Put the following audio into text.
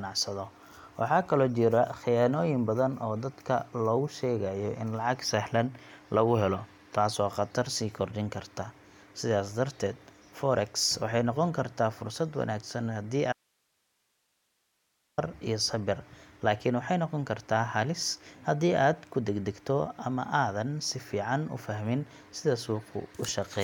ganacsado. Waxaa kaloo jira khiyaanooyin badan oo dadka loogu sheegayo in lacag sahlan lagu helo, taasoo khatar sii kordhin karta. Sidaas darteed, Forex waxay noqon kartaa fursad wanaagsan haddii aad iyo sabir, laakiin waxay noqon kartaa halis haddii aad ku degdegto ama aadan si fiican u fahmin sida suuqu u shaqeeyo.